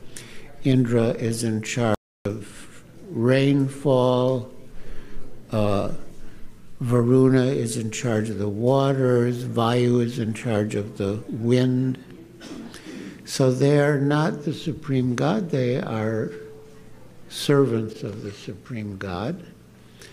Indra is in charge of rainfall, uh, Varuna is in charge of the waters, Vayu is in charge of the wind. So they are not the Supreme God, they are servants of the Supreme God